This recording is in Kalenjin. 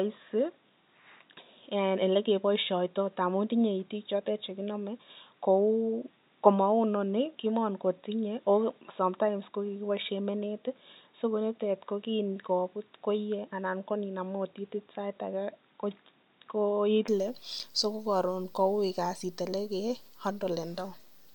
roisi elekiboishoitoi amun tinye itik chotet chekinome kou komou inoni kimokotinye oo sometimes ko kikiboishen menet, so kounitet ko kiin kobut koyee anan oot ininam itit sait akee ko ilee so kokorom koui kasit elekeandolendo.